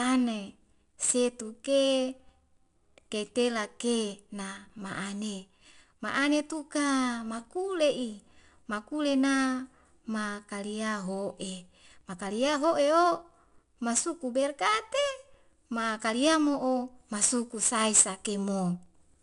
sitane setu ke, kaitelake na ma`ane, ma ane tuka makule'e makulena ma kaliyaho makalia hoe'o masuku berkate ma kaliy mo'o masuku sai sakemo.